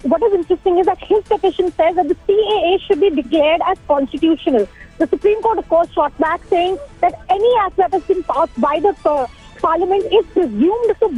what is interesting is that his petition says that the CAA should be declared as constitutional. The Supreme Court, of course, shot back saying that any act that has been passed by the uh, Parliament is presumed to